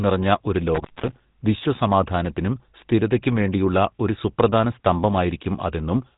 നിറഞ്ഞ ഒരു വിശ്വസമാധാനത്തിനും, സ്ഥിരതയ്ക്കും വേണ്ടിയുള്ള ഒരു സുപ്രധാന സ്തംഭമായിരിക്കും അതെന്നും